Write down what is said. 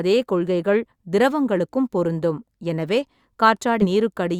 அதே கொள்கைகள் திரவங்களுக்கும் பொருந்தும், எனவே காற்றாடிகளை நீருக்கடியில்